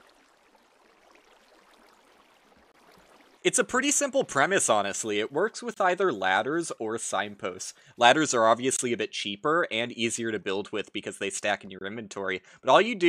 It's a pretty simple premise, honestly. It works with either ladders or signposts. Ladders are obviously a bit cheaper and easier to build with because they stack in your inventory, but all you do